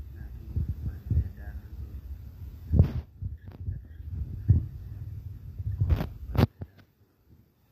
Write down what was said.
naa keji Albendazole